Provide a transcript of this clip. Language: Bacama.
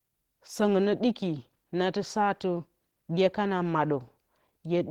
sǝngɨn nǝ ɗɨki nadɨ sa atɨ hye kana maɗǝ hye